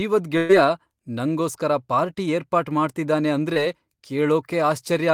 ಜೀವದ್ ಗೆಳೆಯ ನಂಗೋಸ್ಕರ ಪಾರ್ಟಿ ಏರ್ಪಾಟ್ ಮಾಡ್ತಿದಾನೆ ಅಂದ್ರೆ ಕೇಳೋಕೇ ಆಶ್ಚರ್ಯ